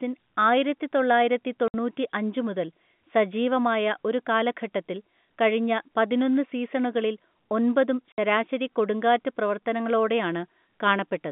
ആയിരത്തിതൊള്ളായിരത്തിതൊണ്ണൂറ്റിഅഞ്ചു മുതൽ സജീവമായ ഒരു കാലഘട്ടത്തിൽ, കഴിഞ്ഞ പതിനൊന്ന് സീസണുകളിൽ ഒമ്പതും ശരാശരി കൊടുങ്കാറ്റ് പ്രവർത്തനങ്ങളോടെയാണ് കാണപ്പെട്ടത്.